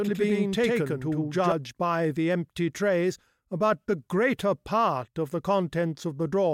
been taken to judge by the empty trays, but the greater part of the contents of the drawer